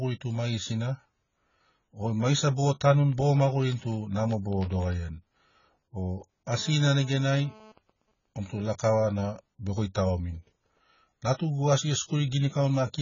tu maigesina gomi maigesina bogo tanuni bogo magurini tu namo bogo dogariani o asigina neganai gomi tu lakava na be goitago mini. Natugu asi ge sikuri ginikau maki a